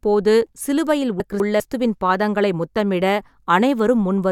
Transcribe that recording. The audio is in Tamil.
போது, சிலுவையில் உள்ள கிறிஸ்துவின் பாதங்களை முத்தமிட அனைவரும்